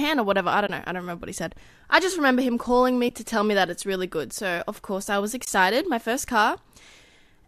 or whatever. I don't know. I don't remember what he said. I just remember him calling me to tell me that it's really good. So, of course, I was excited. My first car.